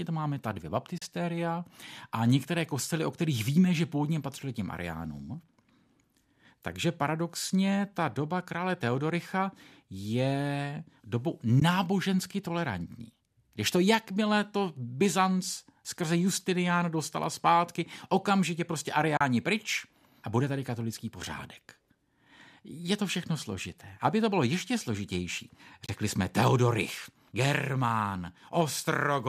to máme ta dvě baptistéria a některé kostely, o kterých víme, že původně patřily těm ariánům. Takže paradoxně ta doba krále Teodoricha je dobou nábožensky tolerantní. Když to jakmile to Byzanc skrze Justinian dostala zpátky, okamžitě prostě ariáni pryč a bude tady katolický pořádek. Je to všechno složité. Aby to bylo ještě složitější, řekli jsme Teodorich, Germán, Ostrogot,